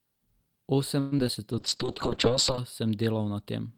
Osemdeset odstotkov časa sem delal na tem.